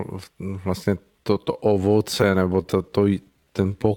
vlastně toto ovoce nebo tato, ten